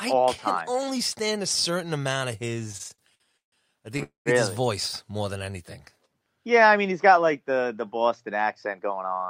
I all can time. only stand a certain amount of his I think really? it's his voice more than anything. Yeah, I mean he's got like the the Boston accent going on